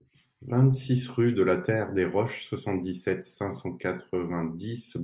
vingt-six rue de la Terre des Roches, soixante-dix-sept, cinq cent quatre-vingt-dix,